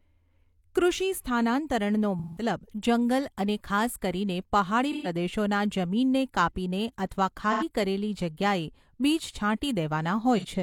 કૃષિ સ્થાનાન્તરણનો મતલબ જંગલ અને ખાસ કરીને પહાડી પ્રદેશોની જમીનને કાપીને અથવા ખાલી કરેલી જગ્યાએ બીજછાંટી દેવાના હોય છે.